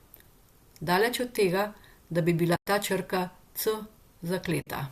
Daleč od tega, da bi bila ta črka C zakleta.